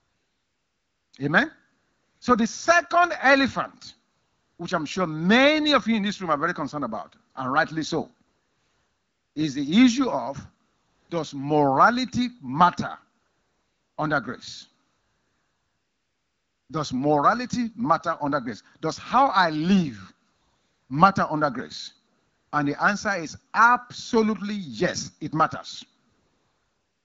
Amen? So the second elephant, which I'm sure many of you in this room are very concerned about, and rightly so, is the issue of does morality matter under grace? Does morality matter under grace? Does how I live matter under grace? And the answer is absolutely yes, it matters.